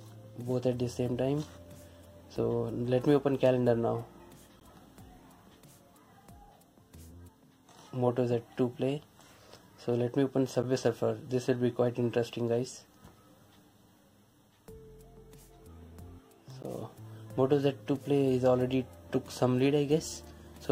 both at the same time so let me open calendar now Moto Z 2 play so let me open subway surfer this will be quite interesting guys so Moto Z 2 play is already took some lead i guess so